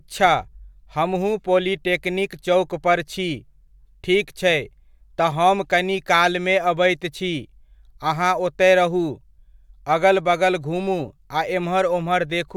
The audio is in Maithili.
अच्छा, हमहुँ पोलिटेक्निक चौक पर छी। ठीक छै, तऽ हम कनि कालमे अबैत छी, अहाँ ओतय रहु, अगल बगल घुमू आ एम्हर ओम्हर देखु।